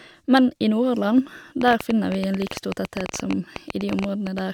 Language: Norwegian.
Men i Nordhordland der finner vi en like stor tetthet som i de områdene der